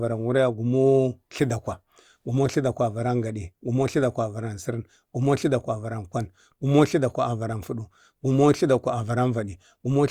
avaro wuraya gumo tlədakwa, gumon tladagwa avaron gadi gomon tladakwa avəran səran, gumo tladakwa avəran kwan, gumo tladakwa avəran fudu, gumo tladakwa, avəran vadi, gumo